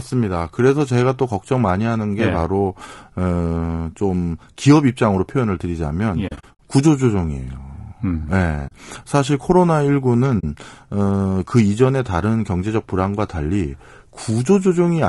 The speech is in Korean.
맞습니다. 그래서 저희가 또 걱정 많이 하는 게 예. 바로 어, 좀 기업 입장으로 표현을 드리자면 예. 구조조정이에요. 음. 네. 사실 코로나19는 어, 그 이전의 다른 경제적 불황과 달리 구조조정이